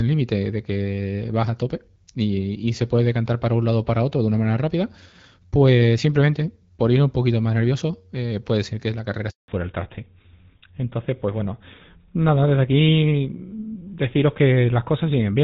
el límite de que vas a tope y, se puede decantar para un lado o para otro de una manera rápida, pues simplemente por ir un poquito más nervioso eh, puede ser que la carrera fuera al traste. Entonces, pues bueno, nada, desde aquí deciros que las cosas siguen